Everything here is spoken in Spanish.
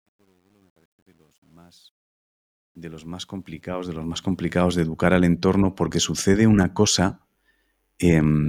tipo de duelo me parece de los más de los más complicados, de los más complicados de educar al entorno, porque sucede una cosa em,